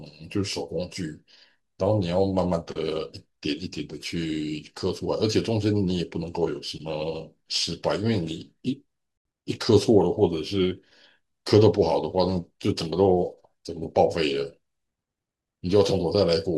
就是手工具，然后你要慢慢的一点一点的去刻出来，而且中间你也不能够有什么失败，因为你一一刻错了，或者是刻的不好的话，那就整个都整个报废了，你就要从头再来过